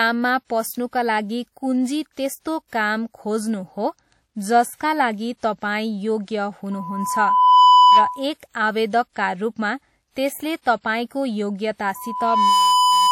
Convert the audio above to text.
काममा पस्नुका लागि कुञ्जी त्यस्तो काम खोज्नु हो जसका लागि तपाईँ योग्य हुनुहुन्छ र एक आवेदकका रूपमा त्यसले तपाईँको योग्यतासित मेल खान्छ।